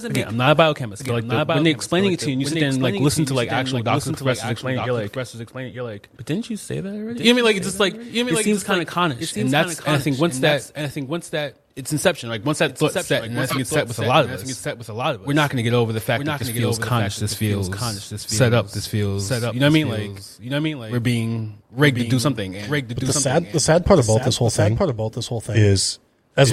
make. Again, I'm not a biochemist, but like the when they're explaining it to you, and you sit there and like listen to like actual doctors, professors explain it, you're like, but didn't you say that already? You know I mean like it's just like it seems kind of conish, and that's and I think once that it's inception. Like once that thought set, and I think it's set with a lot of us, we're not going to get over the fact that this feels conscious, this feels set up, this feels you know what I mean. Like we're being rigged to do something. And but the sad the sad part about this whole thing is, as